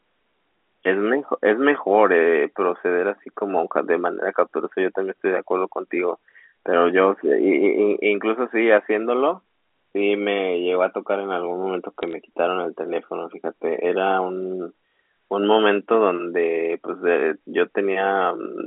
Es mejor, es mejor eh, proceder así como ca- de manera cautelosa. Yo también estoy de acuerdo contigo, pero yo, sí- i- i- i- incluso sí, haciéndolo, sí me llegó a tocar en algún momento que me quitaron el teléfono, fíjate, era un, un momento donde pues eh, yo tenía, mm,